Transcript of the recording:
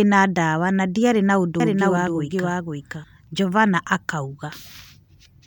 na dawa na ndiarĩ na ũndũ ũngĩ wa gwika," Jovana akauga.